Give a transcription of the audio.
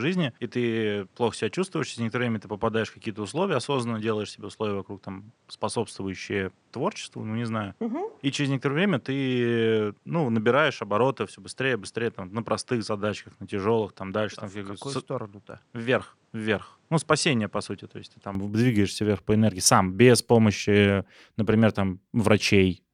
жизни, и ты плохо себя чувствуешь, И с некоторыми ты попадаешь в какие-то условия, осознанно делаешь себе условия вокруг, там, способствующие творчеству, ну, не знаю. Угу. И через некоторое время ты, ну, набираешь обороты все быстрее, быстрее, там, на простых задачках, на тяжелых, там, дальше. Там, а в какую с... сторону-то? Вверх, вверх. Ну, спасение, по сути, то есть ты там двигаешься вверх по энергии сам, без помощи, например, там, врачей,